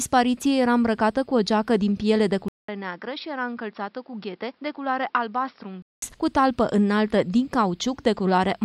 dispariției era îmbrăcată cu o geacă din piele de culoare neagră și era încălțată cu ghete de culoare albastru închis, cu talpă înaltă din cauciuc, de culoare